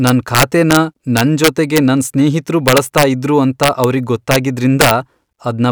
ನನ್ ಖಾತೆನ ನನ್ ಜೊತೆಗೆ ನನ್ ಸ್ನೇಹಿತ್ರೂ ಬಳಸ್ತಾ ಇದ್ರು ಅಂತ ಅವ್ರಿಗ್ ಗೊತ್ತಾಗಿದ್ರಿಂದ ಅದ್ನ